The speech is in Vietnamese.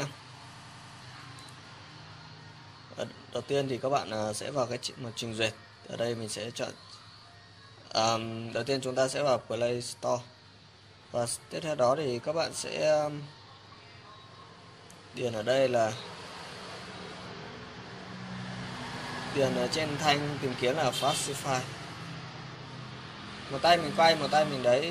nha ờ, Đầu tiên thì các bạn sẽ vào cái một trình duyệt Ở đây mình sẽ chọn um, Đầu tiên chúng ta sẽ vào Play Store Và tiếp theo đó thì các bạn sẽ điền ở đây là điền trên thanh tìm kiếm là fastify một tay mình quay một tay mình đấy